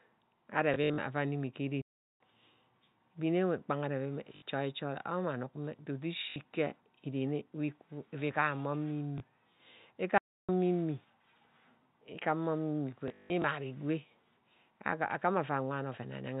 Arep íme ava nními ke-ren. îbinnewe banga arep-íme îchop-íchopbor. awah mme amig mme du-du îchi-ke ídid. euugama mme mmorm ími. îgama ími. igama ími umad ugo agume aua wan oven anegemme